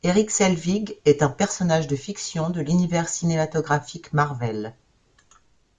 Erik Selvig est un personnage de fiction de l'univers cinématographique Marvel.